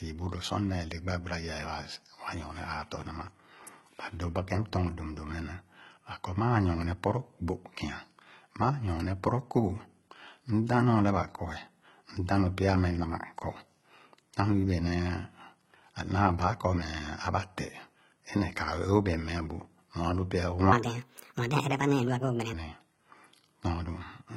kii bu lo͂ sor m'da le gbagbara i-a͂a͂ wa nyorne a͂a͂ tɔ namah Ba do͂ ba ke͂n m'tɔɔn dum do͂ meh neh; kɔ maa nyorne pɔrɔ gbo kia, maa nyorne pɔrɔ kooh, m'da͂n nu a'la͂ba ba kɔ'e, m'da͂n nu pya a'meh namah kɔ. M'da͂n nu yibe ne͂e͂. a'naa baa kɔ meh aba teh e͂ neh ka͂ e'o͂o͂ mea bu nɔ alu pya o'nwa dɛ͂ɛ͂n a͂. Nwa dɛ͂ɛ͂n ɛrɛba ne͂e͂ e'lua ghe o'ghene ne͂e͂. Tɔɔn du